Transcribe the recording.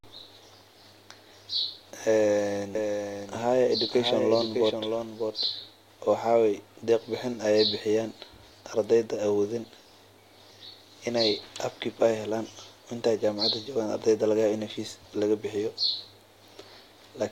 Waxaa waye deeq bixin ayeey bixiyaan inta aay ardeyda joogan jamacada ayaa